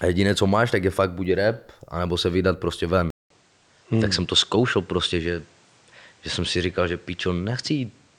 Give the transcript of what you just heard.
a jediné, co máš, tak je fakt buď rap, anebo se vydat prostě ven. Hmm. Tak jsem to zkoušel prostě, že, že jsem si říkal, že pičo, nechci